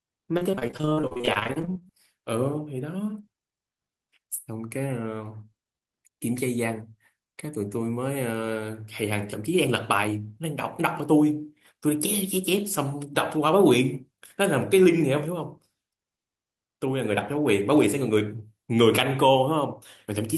mấy cái bài thơ đồ dài lắm ừ thì đó xong cái ờ, kiểm tra văn cái tụi tôi mới ờ, thầy Hằng thậm chí đang lật bài nó đang đọc nó đọc cho tôi tôi đang chép chép chép xong đọc qua báo quyền đó là một cái link này không hiểu không tôi là người đọc báo quyền báo quyền sẽ là người người canh cô đúng không Rồi thậm chí